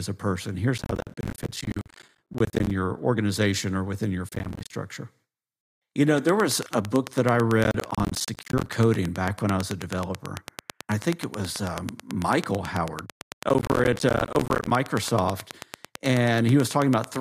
as a person. Here's how that benefits you within your organization or within your family structure. You know, there was a book that I read on secure coding back when I was a developer. I think it was um, Michael Howard over at uh, over at Microsoft, and he was talking about